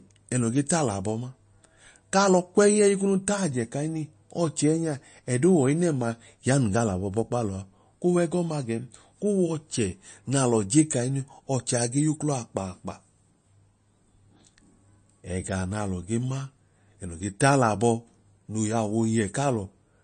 ẹnoo ge taalọ abọ ma, k'alọ kwẹyẹi kunuu taajẹ kahinin ọchẹ ẹnya ẹdo w'ọyinẹm ma ya nun gaa l'abọ bọkpa lọọ a, koo wẹgọma gẹn ko w'ọchẹ naalọ je kahinin ọchẹa gee y'uklọ akpaakpa ẹga n'alọ ge ma ẹnoo ge taalọ abọ n'iyawu oyẹ kaalọ